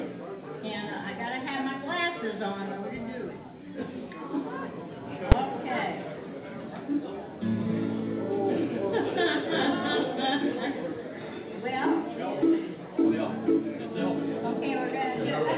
And I gotta have my glasses on going to do it. Okay. well, okay, we're